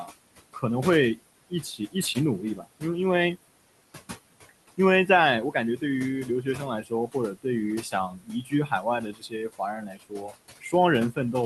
可能会一起一起努力吧，因为因为因为在我感觉对于留学生来说，或者对于想移居海外的这些华人来说，双人奋斗比